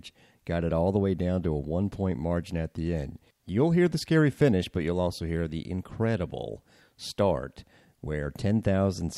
which got it all the way down to a one point margin at the end. You'll hear the scary finish, but you'll also hear the incredible start where